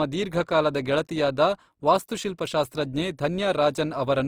ದೀರ್ಘಕಾಲದ ಗೆಳತಿಯಾದ ವಾಸ್ತುಶಿಲ್ಪಶಾಸ್ತ್ರಜ್ಞೆ ಧನ್ಯಾ ರಾಜನ್ ಅವರನ್ನು